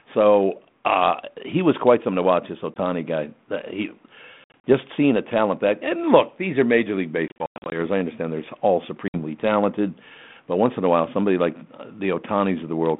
So uh, he was quite something to watch. This Ohtani guy, he just seeing a talent that, and look, these are Major League Baseball players. I understand they're all supremely talented, but once in a while, somebody like uh, the Ohtanis of the world